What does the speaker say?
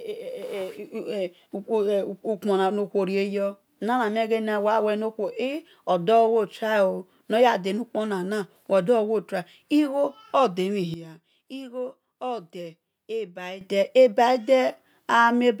ukpon no khuo rie yo enegha nu awe i enokhuona odole owo try ooo no ya da nukpon na nu igho ordemhi hia igho